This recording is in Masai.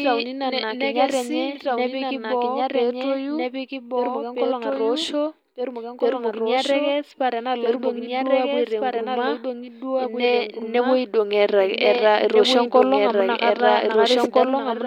nekesi neitayuni nena kinyat enye nepiki boo peetoyu, peetumoki enkolong' atoosho peetumokini aatekes paa tenaa iloidong'i duo aapuo aitaa enkurma, nepuoi aidong' etoosho enkolong' amu